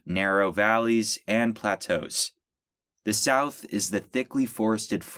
narrow valleys and plateaus. The south is the thickly forested